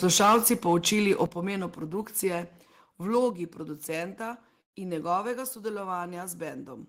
poslušalci poučili o pomenu produkcije, vlogi producenta in njegovega sodelovanja z bendom.